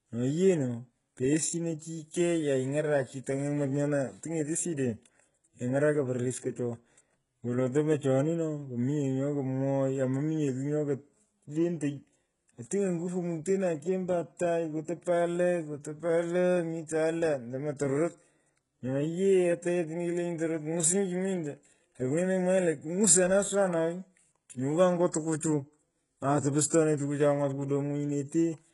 Nyo yee no poyosyinochikei aing’arak chji ptanye’nymot tungeti sideni. keny’araka pororiskocjo ombowolo tomo choni noo komominye kigh nyo komwoghoi aa mominye kigh nyoo kolentei. otiny’on ngufu muktena kei ombo atai. kotopan lo. kotopan lo. mitan lo mdomo tororot. nyo yee ata yeew otini kelenyi tororot ng’usinyi kiminy lo kalukunee memwaghanyi lo. ng’usasin aswanai owan nyo tukuchu. nata pustonenyi tukuchai kudong’ ng’unyinete.